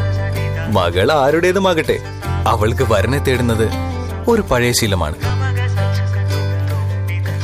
മകൾ ആരുടേതുമാകട്ടെ അവൾക്ക് വരനെ തേടുന്നത് ഒരു പഴയ ശീലമാണ്